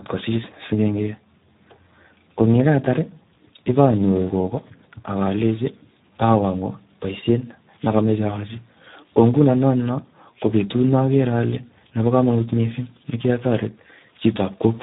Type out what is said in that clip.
kosis sing'enget. Ko eng yekatar, ibonyoru gogo, akalenji, kawongu boisiet ne kameche aachi. Ko nguno notono, ko betut ne agere ale nebo komonut missing ne kiatoret chitop kokwet